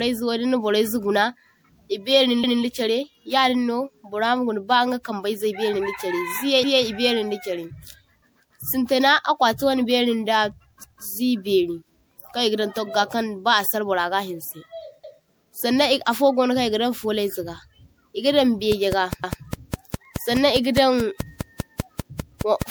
boraizaiwo dinna burraizai guna e berinda chare yadinno bora ma guna ba inga kambayzai barinda chare zeeyay e bairinda charrai. Sintina akwati waŋe barinda zee beri kan egadan taggwa kan ba asara burra ga hinse, saŋnaŋ afogono kaŋ egadaŋ folayzaga, egadaŋ begega, saŋnaŋ egadaŋ waŋ folayzai kaŋ bora ga